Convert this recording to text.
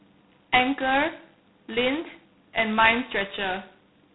Anchor Lindt and Mind Stretcher